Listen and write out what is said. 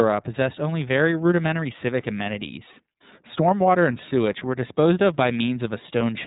possessed only very rudimentary civic amenities. Stormwater and sewage were disposed of by means of a stone